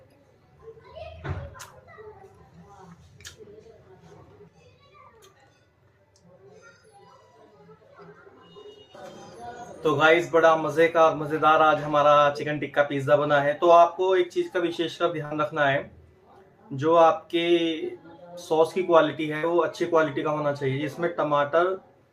तो गाइस बड़ा मज़े का मज़ेदार आज हमारा चिकन टिक्का पिज़्ज़ा बना है तो आपको एक चीज़ का विशेष का ध्यान रखना है जो आपके सॉस की क्वालिटी है वो अच्छी क्वालिटी का होना चाहिए जिसमें टमाटर